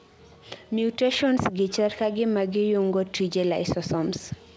Mutations gi chal kagima giyungo tije lysosomes